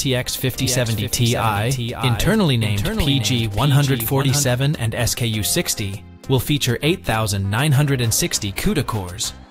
RTX 5070 Ti, internally named PG147 and SKU60, will feature 8,960 CUDA cores.